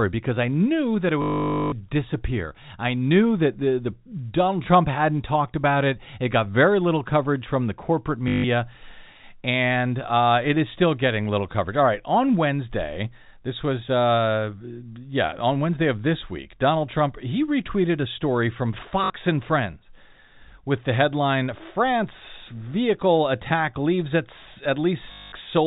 because I knew that it was disappear. I knew that the, the Donald Trump hadn't talked about it. It got very little coverage from the corporate media, and uh, it is still getting little coverage. All right, on Wednesday, this was, uh, yeah, on Wednesday of this week, Donald Trump he retweeted a story from Fox and Friends with the headline France vehicle attack leaves at, s- at least six